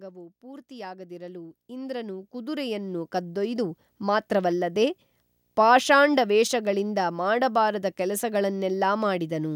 ಯಾಗವು ಪೂರ್ತಿಯಾಗದಿರಲು ಇಂದ್ರನು ಕುದುರೆಯನ್ನು ಕದ್ದೊಯ್ದು ಮಾತ್ರವಲ್ಲದೆ ಪಾಷಾಂಡ ವೇಷಗಳಿಂದ ಮಾಡಬಾರದ ಕೇಲಸಗಳನ್ನೆಲ್ಲಾ ಮಾಡಿದನು